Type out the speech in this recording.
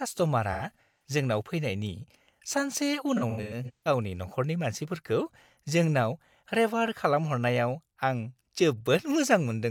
कास्ट'मारआ जोंनाव फैनायनि सानसे उनावनो गावनि नखरनि मानसिफोरखौ जोंनाव रेफार खालामहरनायाव आं जोबोद मोजां मोन्दोंमोन।